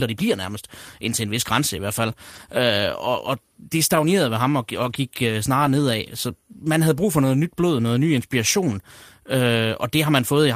de bliver nærmest, indtil en vis grænse i hvert fald. Øh, og, og det stagnerede ved ham og, og gik øh, snarere nedad, så man havde brug for noget nyt blod, noget ny inspiration. Øh, og det har man fået i